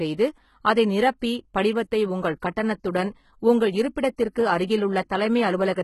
செய்து, அதை நிரப்பி, படிவத்தை உங்கள் கட்டணத்துடன் உங்கள் இருப்பிடத்திற்கு அருகிலுள்ள தலைமை அலுவலகத்திற்கு